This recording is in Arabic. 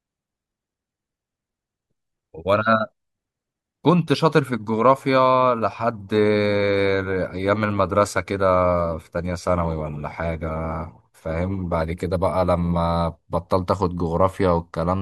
وانا كنت شاطر في الجغرافيا لحد ايام المدرسه كده في تانية ثانوي ولا حاجه فاهم بعد كده بقى لما بطلت اخد جغرافيا والكلام